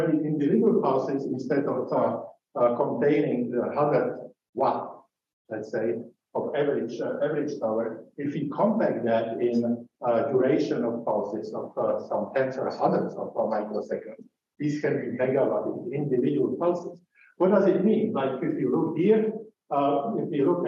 the individual pulses, instead of uh, containing the 100 watt, let's say, of average uh, average power. If you compact that in uh, duration of pulses of uh, some tens or hundreds of microseconds, these can be megawatt in individual pulses. What does it mean? Like if you look here, uh, if you look